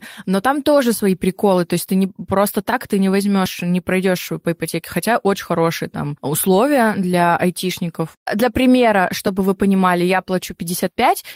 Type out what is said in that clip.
Но там тоже свои приколы, то есть ты не просто так ты не возьмешь, не пройдешь по ипотеке, хотя очень хорошие там условия для айтишников. Для примера, чтобы вы понимали, я плачу 55,